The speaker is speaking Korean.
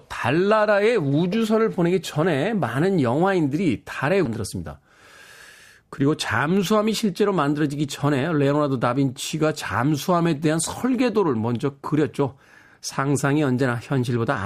달나라에 우주선을 보내기 전에 많은 영화인들이 달에 만들었습니다. 그리고 잠수함이 실제로 만들어지기 전에 레오나도 다빈치가 잠수함에 대한 설계도를 먼저 그렸죠. 상상이 언제나 현실보다